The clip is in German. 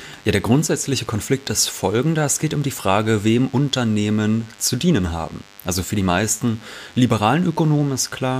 Ja, der grundsätzliche Konflikt ist folgender. Es geht um die Frage, wem Unternehmen zu dienen haben. Also für die meisten liberalen Ökonomen ist klar,